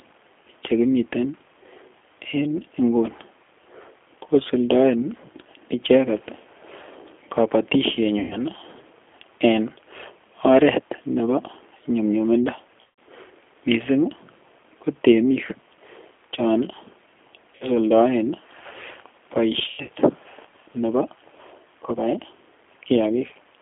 Che kimiten en nguni kosuldaen icheget kabatisienywan en oret nebo nyumnyumindo mising ko temik chon isuldaen boisiet nebo kobai kiagik